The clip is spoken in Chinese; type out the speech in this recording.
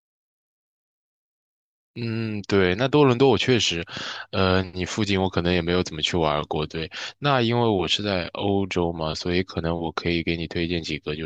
嗯，对，那多伦多我确实，呃，你附近我可能也没有怎么去玩儿过。对，那因为我是在欧洲嘛，所以可能我可以给你推荐几个就